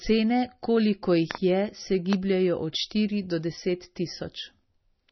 Ocene, koliko jih je, se gibljejo od štiri do deset tisoč.